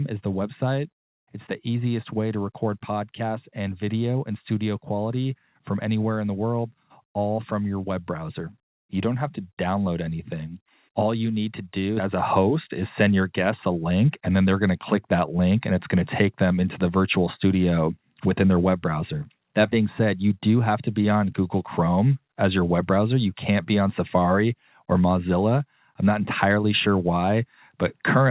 is the website. It's the easiest way to record podcasts and video in studio quality from anywhere in the world, all from your web browser. You don't have to download anything. All you need to do as a host is send your guests a link, and then they're going to click that link and it's going to take them into the virtual studio within their web browser. That being said, you do have to be on Google Chrome as your web browser. You can't be on Safari or Mozilla. I'm not entirely sure why, but